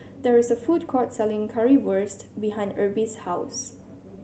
there is a food court selling Currywurst behind Erby's house